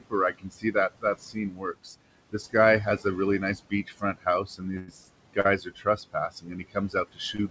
paper, I can see that that scene works. This guy has a really nice beachfront house, and these guys are trespassing, and he comes out to shoo them